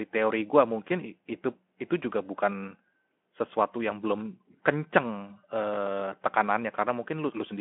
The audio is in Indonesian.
teori gue mungkin itu itu juga bukan sesuatu yang belum kenceng uh, tekanannya karena mungkin lu lu sendiri